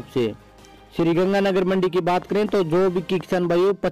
से श्री गंगानगर मंडी की बात करें तो जो बिकी किसान भाइयों